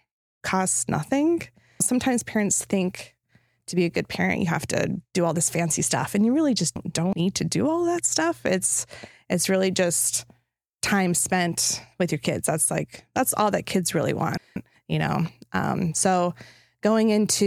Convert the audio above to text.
costs nothing. Sometimes parents think to be a good parent, you have to do all this fancy stuff and you really just don't need to do all that stuff. It's it's really just time spent with your kids. That's like that's all that kids really want, you know. Um, so going